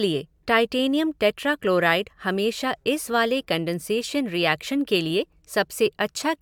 इसलिए titanium tetrachloride हमेशा इस वाले कन्डेन्सेशन रीऐक्शन के लिए सबसे अच्छा